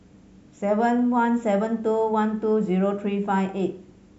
seven one seven two one two zero three five eight